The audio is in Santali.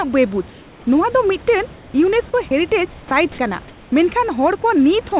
ᱵᱮᱵᱩᱡ ? ᱱᱚᱣᱟ ᱫᱚ ᱢᱤᱫᱴᱟᱝ ᱤᱭᱩᱱᱮᱥᱠᱳ ᱦᱮᱨᱤᱴᱮᱡ ᱥᱟᱭᱤᱴ ᱠᱟᱱᱟ ᱢᱮᱱᱠᱷᱟᱱ ᱦᱚᱲᱠᱚ ᱱᱤᱛ